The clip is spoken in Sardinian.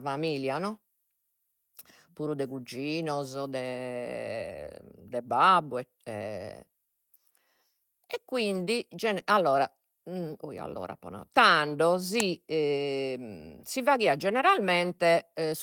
familia no, puru de cuginos de de babbu e quindi allora ohi allora apo nadu, tando si si faghiat generalmente su